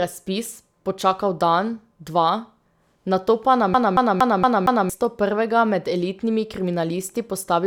razpis, počakal dan, dva, nato pa na mesto prvega med elitnimi kriminalisti postavil